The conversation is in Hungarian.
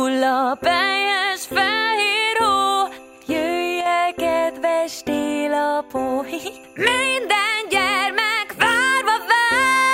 Hull a pelyes fehér hó, jöjj el kedves télapó, minden gyermek várva vár!